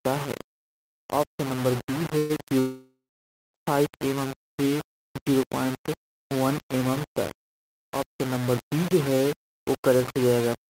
है option number B हो zero five M M से zero point one M M तक ऑप्शन नंबर बी जो है वो करेक्ट हो जाएगा